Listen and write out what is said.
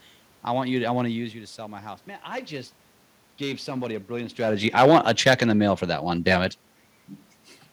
I want you. To, I want to use you to sell my house." Man, I just gave somebody a brilliant strategy. I want a check in the mail for that one. Damn it.